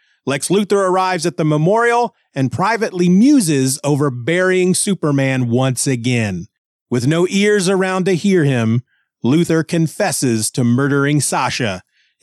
Lex Luthor arrives at the memorial and privately muses over burying Superman once again. With no ears around to hear him, Luthor confesses to murdering Sasha